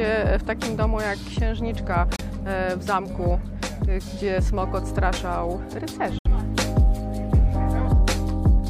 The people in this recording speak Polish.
się w takim domu jak księżniczka e, w zamku, e, gdzie smok odstraszał rycerzy.